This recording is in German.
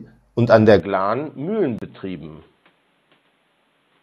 und an der Glâne Mühlen betrieben.